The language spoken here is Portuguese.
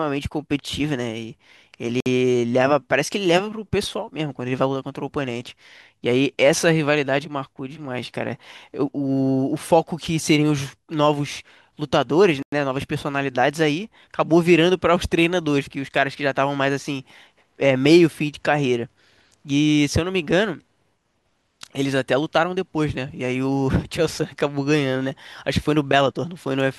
competitivo, né? E ele leva, parece que ele leva pro pessoal mesmo quando ele vai lutar contra o oponente. E aí essa rivalidade marcou demais, cara. Eu- o, o foco que seriam os novos lutadores, né? Novas personalidades aí, acabou virando para os treinadores, que os caras que já estavam mais assim, é, meio fim de carreira. E se eu não me engano, eles até lutaram depois, né? E aí o Tio Sam acabou ganhando, né? Acho que foi no Bellator, não foi no